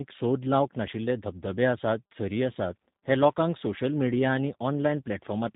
सोद लावंक नाशिल्ले धबधबे आसात झरी आसात, हें लोकांक सोशल मिडिया आनी ऑनलायन प्लॅटफॉर्मांतल्यान